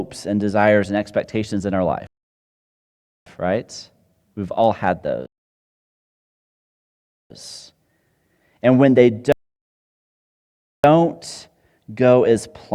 hopes and desires and expectations in our life, right? We've all had those. And when they don't go as